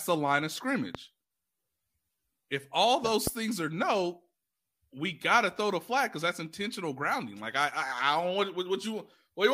the line of scrimmage? If all those things are no, we gotta throw the flag because that's intentional grounding. Like I, I, I don't want what, what, you what you